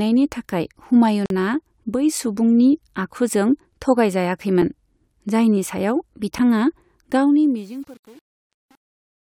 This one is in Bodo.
थाखाय, हुमायूनआ बै सुबुंनि आखुजों थगायजायाखैमोन, जायनि सायाव बिथाङा गावनि मिजिंफोरखौ सुथाबना दोन्दोंमोन।